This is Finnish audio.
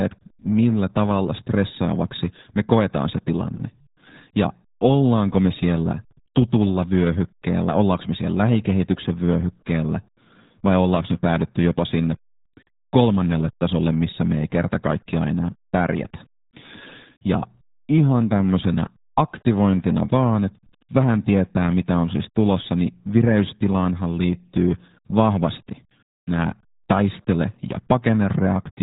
että millä tavalla stressaavaksi me koetaan se tilanne. Ja ollaanko me siellä tutulla vyöhykkeellä, ollaanko me siellä lähikehityksen vyöhykkeellä vai ollaanko me päädytty jopa sinne kolmannelle tasolle, missä me ei kerta kaikkiaan enää pärjätä. Ja ihan tämmöisenä aktivointina vaan, että vähän tietää, mitä on siis tulossa, niin vireystilaanhan liittyy vahvasti nämä taistele- ja pakenereaktiot,